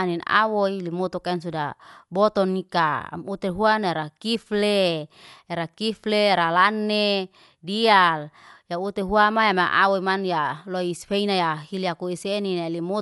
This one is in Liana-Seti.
anin. Awoy lemotokan suda boto nika. Amute huwenera kifle, hera kifle hera lani diyalya ute huwama ya maawenan ya loy isfeina ya hili akuseninane limatoku